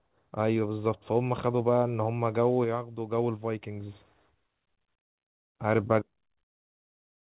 أيوه بالظبط فهم خدوا بقى إن هم جو ياخدوا جو الفايكنجز عارف بقى